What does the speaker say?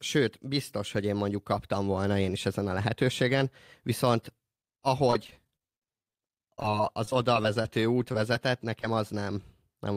sőt, biztos, hogy én mondjuk kaptam volna én is ezen a lehetőségen, viszont ahogy a, az oda vezető út vezetett, nekem az nem, nem